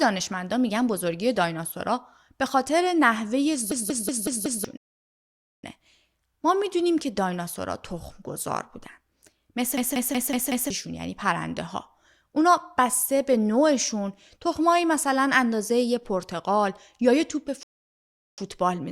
دانشمندان میگن بزرگی دایناسورا به خاطر نحوه زاد ولدشونه. ما میدونیم که دایناسورا تخم گذار بودن. مثل امروزیشون یعنی پرنده ها. اونا بسته به نوعشون تخمایی مثلا اندازه یه پرتقال یا یه توپ فوتبال